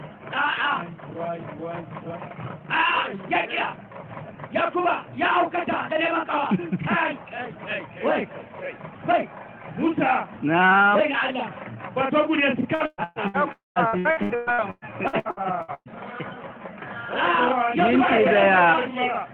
a a a ya kira ya kuma ya aukata da neman kawa kai wai wai musa na wai Allah ba to gure su kan ya kuma sake dubara minti daya